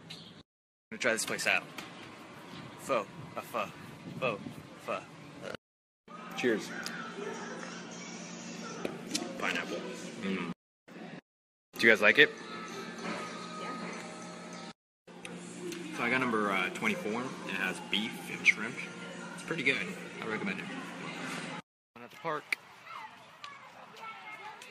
try this place out. Fo, a pho, fo, pho. Cheers. Pineapple. Mm. Do you guys like it? So I got number uh, 24. It has beef and shrimp. It's pretty good. I recommend it. One at the park.